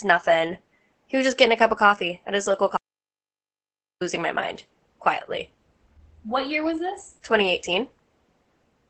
nothing. He was just getting a cup of coffee at his local coffee losing my mind quietly. What year was this? 2018.